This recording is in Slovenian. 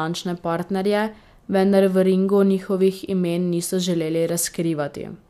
finančne partnerje, vendar v Ringu njihovih imen niso želeli razkrivati.